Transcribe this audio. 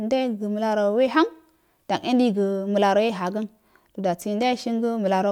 ga malaro we han dan le ndauga mela ro yehagan dousi ndawe shinga makarogo